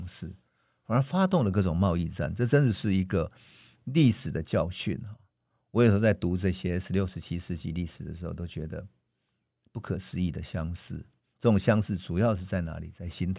式，反而发动了各种贸易战。这真的是一个历史的教训啊！我有时候在读这些十六、十七世纪历史的时候，都觉得不可思议的相似。这种相似主要是在哪里？在心